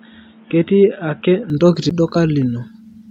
keeti ake ntokitin duka lino